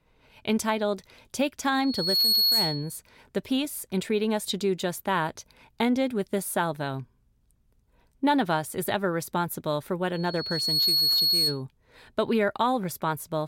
Entitled Take Time to Listen to Friends, the piece, entreating us to do just that, ended with this salvo None of us is ever responsible for what another person chooses to do, but we are all responsible